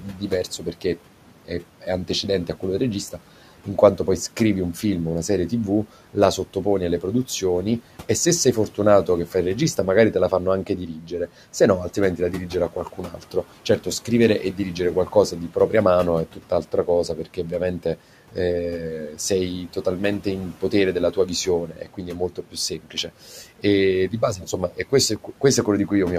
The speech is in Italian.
diverso perché è, è antecedente a quello del regista, in quanto poi scrivi un film, una serie TV, la sottoponi alle produzioni e se sei fortunato che fai il regista, magari te la fanno anche dirigere, se no altrimenti la dirigerà qualcun altro. Certo, scrivere e dirigere qualcosa di propria mano è tutt'altra cosa perché ovviamente eh, sei totalmente in potere della tua visione e quindi è molto più semplice. E di base, insomma, e questo è, questo è quello di cui io mi